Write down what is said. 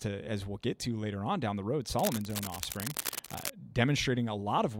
to as we'll get to later on down the road solomon's own offspring uh, demonstrating a lot of